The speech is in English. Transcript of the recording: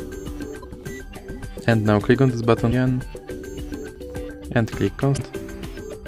And now click on this button VPN. And click consent.